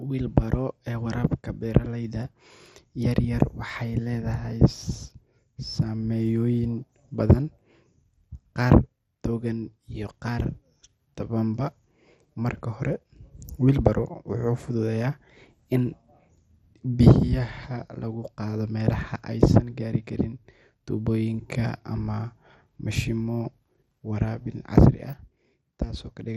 wheel barrow ee waraabka beeraleyda yaryar waxeey ledahay sameyn badan, qaar dogan iyo qaar tabanba marka hore wuxuu fududeya in bixiya lagu qaado meelaha aaysan gaari karin tuboyinka ama mishimo waraabin casri ah, taas oo